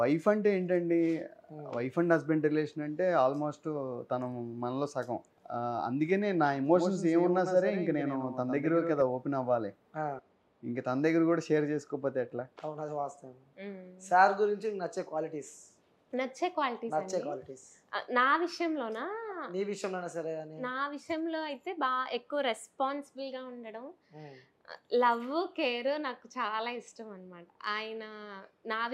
wife అంటే ఏంటండి wife and husband relation అంటే ఆల్మోస్ట్ తను మనలో సగం అందుకనే నా ఎమోషన్స్ ఏమున్నా సరే ఇంక నేను తన దగ్గర కదా ఓపెన్ అవ్వాలి ఇంకా తన దగ్గర కూడా షేర్ చేసుకోకపోతే ఎట్లా వాస్తవం సార్ గురించి నచ్చే క్వాలిటీస్ నచ్చే క్వాలిటీస్ నచ్చే క్వాలిటీస్ నా విషయంలోనా నీ విషయంలోనా సరే నా విషయంలో అయితే బాగా ఎక్కువ రెస్పాన్సిబుల్ గా ఉండడం లవ్ కేర్ నాకు చాలా ఇష్టం అనమాట ఆయన నా